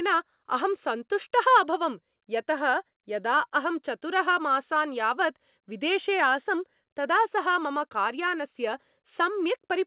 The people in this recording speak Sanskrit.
अहं सन्तुष्टः अभवं यतः यदा अहं चतुरः मासान् यावत् विदेशे आसं तदा सः मम कार्यानस्य सम्यक्